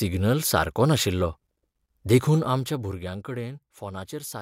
signal सारको नाशिल्लो, देखून आमच्या भुरग्यांकडेन फोनाचेर